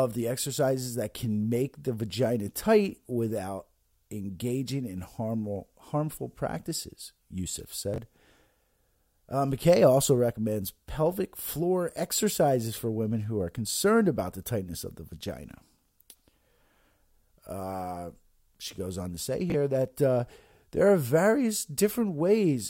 the exercises that can make the vagina tight without engaging in harmful harmful practices, Yusuf said. Uh, Mackay also recommends pelvic floor exercises for women who are concerned about the tightness of the vagina. Uh, she goes on to say here that uh, there are various different ways